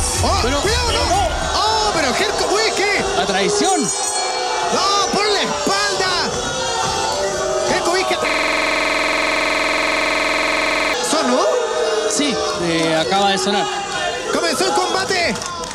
oh, pero, cuidado, no. Oh, pero Jerko, La traición. No, por la espalda. Jerko que atacando ¿Sonó? Sí, eh, acaba de sonar. Comenzó el combate.